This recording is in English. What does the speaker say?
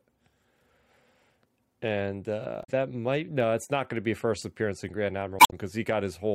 And uh, that might no, it's not going to be first appearance in Grand Admiral because he got his whole